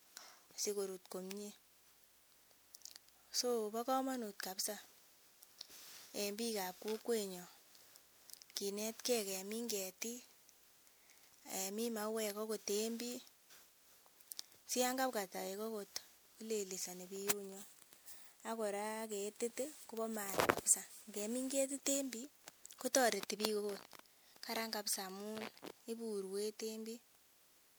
sikorut komie so bo komonut kabisa en biikab kokwetnyon kinetgee kemin ketik kemin mauek okot en bii siyan kabwa toek okot kolelesoni biyunywan ak kora ketit ih kobo maana kabisa ngemin ketit en bii kotoreti biik okot, karan kabisa amun ibu urwet en bii